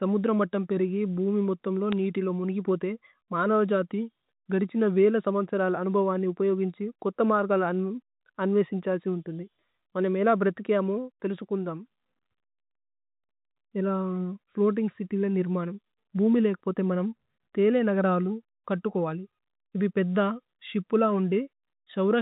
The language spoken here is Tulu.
സമുദ്രമത്തമ് പേരിഗി ഭ്ഹൂമി। മുഥമ് ലോ നീതി ലോ മുനിഗി പോഥേ മാനവജഥ്। ഗദിഛിന വേല സമന്സരല അനുബവാനി। ഉപയോഗിന്ഛി കോഥ മര്ഗല അന്വേസിന്ഛാസി। വിന്തുന്ദി വന മേഇല ബ്രേഥ്കിയമു। തേലുസുകുന്ദമ് ഏല ഫ്ലോഅതിന്ഗ് ചിത്യ് ല നിര്മനമ്। ഭ്ഹൂമി ലേക്പോഥേ മനമ് ഥേലേ നഗരലു കത്തുക് । വലി ഇവി പേദ്ദ ശിപുല ഉന്ദി ശോഉര